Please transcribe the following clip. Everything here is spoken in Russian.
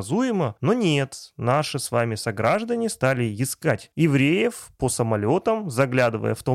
наказуемо. Но нет, наши с вами сограждане стали искать евреев по самолетам, заглядывая в том